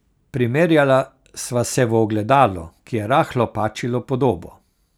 Premerjala sva se v ogledalu, ki je rahlo pačilo podobo.